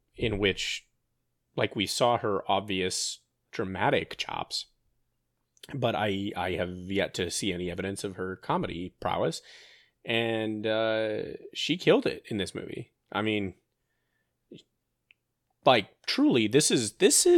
in which like we saw her obvious dramatic chops but I I have yet to see any evidence of her comedy prowess, and uh, she killed it in this movie. I mean, like truly, this is this